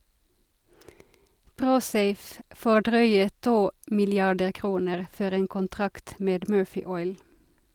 "Prosafe" får drøye to milliarder kroner for en kontrakt med "Murphy Oil".